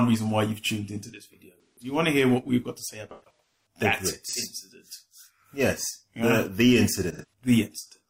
reason why you've tuned into this video, because you want to hear what we've got to say about the that Brits. incident. Yes, the, the incident. The incident.